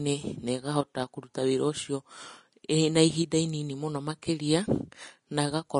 na ĩkahota kũruta wĩra ũcio ĩna ihinda inini mũno makĩria, na ĩgakorwo